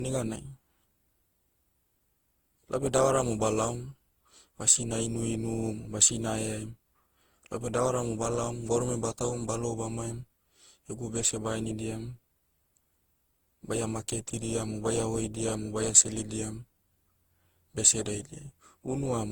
neganai, laube davara mo balaom, basina inuinum o basina heaim. Laube davara mo balaom gwarume batahum balou bamaim, egu bese bahenidiam. Baia maketidiam o baia hoidiam o baia selidiam, bese daidiai. Unu amo,